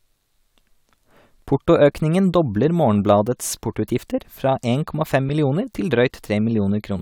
Portoøkningen dobler Morgenbladets portoutgifter fra 1.5 millioner til drøyt tre millioner